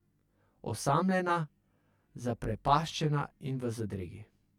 Osamljena, zaprepaščena in v zadregi.